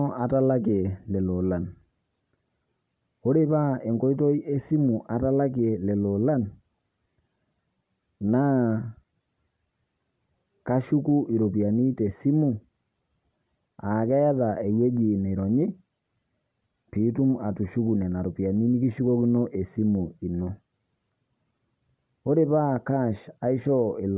atalakie lelo ilolan. Ore paa enkoitoi e simu atalakie lelo ilolan naa kashuuku ropiani te simu aa keeta ewueji naironyii pii ituum atushuuku nenia ropiani nikishukukino esimu enoo. Ore paa cash aishoo elo